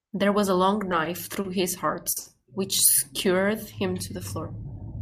There was a long knife through his heart which skewered him to the floor.